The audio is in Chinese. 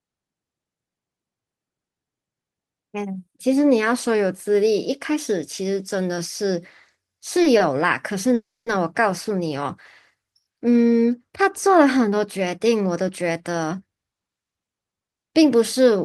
嗯，其实你要说有资历，一开始其实真的是是有啦。可是呢，我告诉你哦，嗯，他做了很多决定，我都觉得并不是